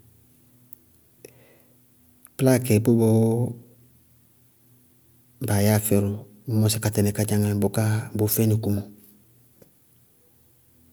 plákɩ bʋbɔɔ baa yáa fɛlʋ ŋñ mʋsí ka tɩnɩ kádzaŋá mɛ bʋká bʋʋ fɛnɩ kumóo,